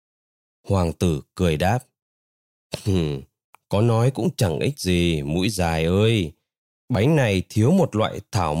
Hoàng tử cười đáp. Có nói cũng chẳng ích gì, mũi dài ơi. Bánh này thiếu một loại thảo